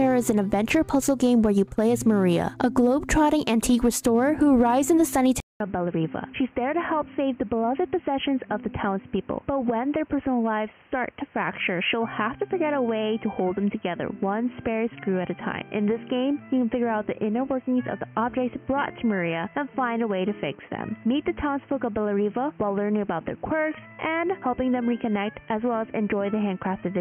Care is an adventure puzzle game where you play as Maria, a globe-trotting antique restorer who arrives in the sunny town of Bellariva. She's there to help save the beloved possessions of the townspeople, but when their personal lives start to fracture, she'll have to figure out a way to hold them together, one spare screw at a time. In this game, you can figure out the inner workings of the objects brought to Maria area and find a way to fix them. Meet the townsfolk of Bellariva while learning about their quirks and helping them reconnect as well as enjoy the handcrafted